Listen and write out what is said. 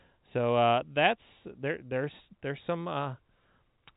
So uh, that's there. There's there's some uh,